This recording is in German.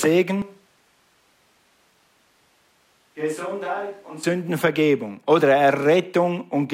Segen? Gesundheit und Sündenvergebung oder Errettung und